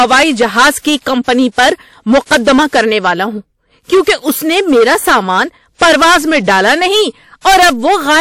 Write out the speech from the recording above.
ہوائی جہاز کی کمپنی پر مقدمہ کرنے والا ہوں کیونکہ اس نے میرا سامان پرواز میں ڈالا نہیں اور اب وہ